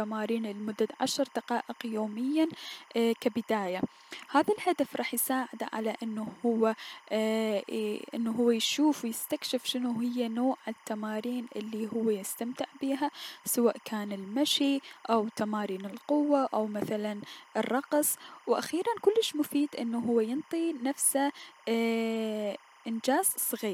التمارين لمدة عشر دقائق يوميا، اي- كبداية، هذا الهدف راح يساعده على انه هو اي هو يشوف و يستكشف شون و شنو هي نوع التمارين الي هو يستمتع بيها، سواء كان المشي، تمارين القوة، او الرقص، و اخيرا كلش مهم انه هو ينطي نفسه اي- انجاز صغير.